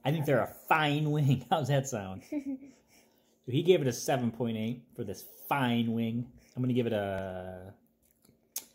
I think they're a fine wing. How's that sound? so he gave it a 7.8 for this fine wing. I'm going to give it a